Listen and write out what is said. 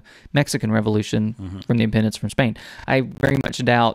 Mexican Revolution mm-hmm. from the independence from Spain. I very much doubt